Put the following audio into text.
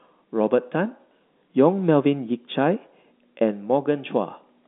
Robert Tan Yong Melvin Yik Chye and Morgan Chua